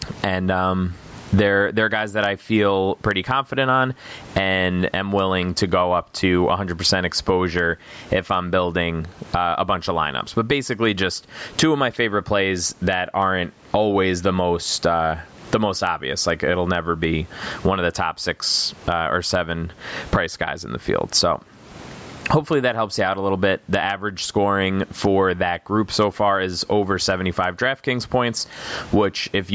And um, they're, they're guys that I feel pretty confident on and am willing to go up to 100% exposure if I'm building uh, a bunch of lineups. But basically, just two of my favorite plays that aren't always the most uh, the most obvious. Like it'll never be one of the top six uh, or seven price guys in the field. So hopefully that helps you out a little bit. The average scoring for that group so far is over 75 DraftKings points, which if